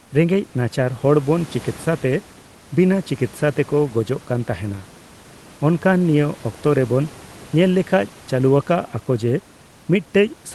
ᱨᱮᱸᱜᱮᱡ ᱱᱟᱪᱟᱨ ᱦᱚᱲ ᱵᱚᱱ ᱪᱤᱠᱤᱛᱥᱟ ᱛᱮ, ᱵᱤᱱᱟᱹ ᱪᱤᱠᱤᱛᱥᱟ ᱛᱮᱠᱚ ᱜᱚᱡᱚᱜ ᱠᱟᱱ ᱛᱟᱦᱮᱸᱱᱟ᱾ ᱚᱱᱠᱟᱱ ᱱᱤᱭᱟᱹ ᱚᱠᱛᱚ ᱨᱮᱵᱚᱱ ᱧᱮᱞ ᱞᱮᱠᱷᱟᱡ ᱪᱟᱞᱩᱣᱟᱠᱟᱜ ᱟᱠᱚ ᱡᱮ, ᱢᱤᱫᱴᱮᱡ